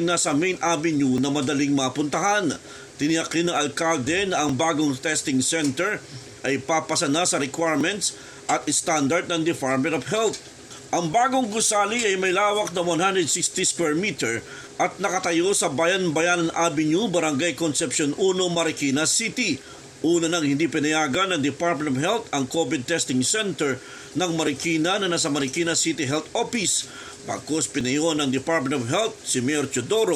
nasa main avenue na madaling mapuntahan. Tiniyak ng alkalde na ang bagong testing center ay papasa na sa requirements at standard ng Department of Health. Ang bagong gusali ay may lawak na 160 square meter at nakatayo sa Bayan-Bayanan Avenue, Barangay Concepcion 1, Marikina City. Una nang hindi pinayagan ng Department of Health ang COVID Testing Center ng Marikina na nasa Marikina City Health Office. Pagkos pinayon ng Department of Health si Mayor Chodoro